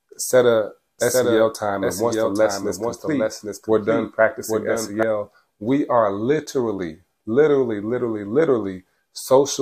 set a SEL time and once the lesson is complete, we're done practicing SEL. We are literally, literally, literally, literally social